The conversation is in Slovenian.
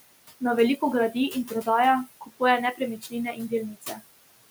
Na veliko gradi in prodaja, kupuje nepremičnine in delnice.